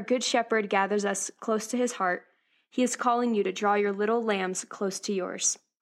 Good Shepherd gathers us close to his heart, he is calling you to draw your little lambs close to yours.